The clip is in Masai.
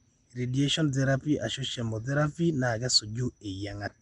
radiation therapy ashu chemotherapy na kesuju eyiangata.